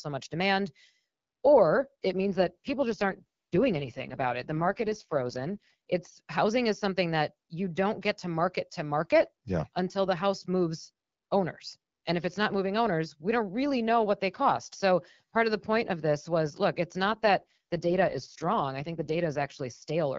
so much demand. Or it means that people just aren't doing anything about it. The market is frozen. It's housing is something that you don't get to mark to market yeah. until the house moves owners. And if it's not moving owners, we don't really know what they cost. So part of the point of this was look, it's not that the data is strong. I think the data is actually stale or